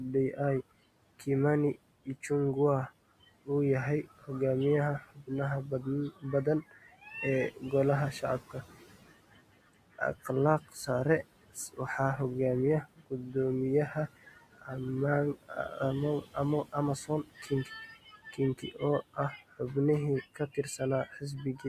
UDA, Kimani Ichung’wah, uu yahay Hogaamiyaha Xubnaha Badan ee Golaha Shacabka . Aqalka Sare waxaa hogaamiya Guddoomiyaha Amason Kingi, oo ah xubin ka tirsan xisbiga